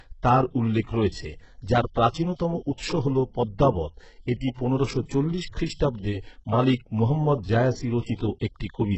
তার উল্লেখ রয়েছে, যার প্রাচীনতম উৎস হল পদ্মাবত, এটি পনেরোশো চল্লিশ খ্রিস্টাব্দে মালিক মুহাম্মদ জায়াসি রচিত একটি কবিতা।